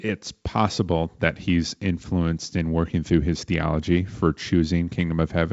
it's possible that he's influenced in working through his theology for choosing kingdom of heaven